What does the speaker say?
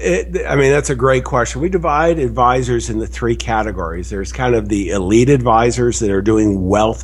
it, I mean, that's a great question. We divide advisors into three categories. There's kind of the elite advisors that are doing wealth